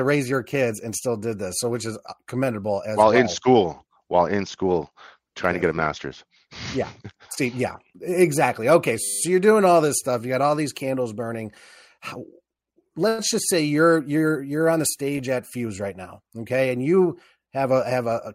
raise your kids and still did this. So, which is uh, commendable as while well. in school, while in school, trying yeah. to get a master's. Yeah. Steve. Yeah, exactly. Okay. So you're doing all this stuff. You got all these candles burning. How, let's just say you're, you're, you're on the stage at fuse right now. Okay. And you have a, have a, a